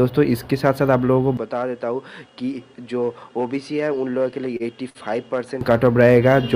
दोस्तों इसके साथ साथ आप लोगों को बता देता हूँ कि जो ओ है उन लोगों के लिए eighty five percent cut off रहेगा